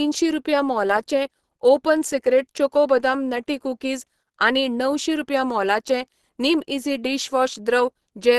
तीनशीं रुपया मोलाचें open secret choco बदाम नटी कुकीज आनी णवशीं रुपया मोलाचें निमईझी डिशवॉश द्रव